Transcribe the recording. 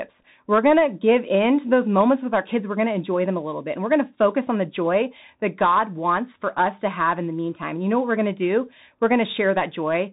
We're going to give in to those moments with our kids. We're going to enjoy them a little bit. And we're going to focus on the joy that God wants for us to have in the meantime. And you know what we're going to do? we're gonna share that joy